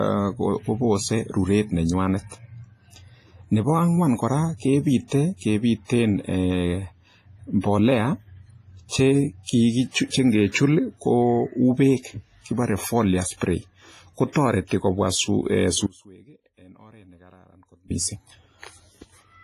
kobose ruret nenyanet. Nebo ang'wan kora kebite, kebiten mbolea che ingechul ko uu beek kibore foliar spray toreti kobwa mising.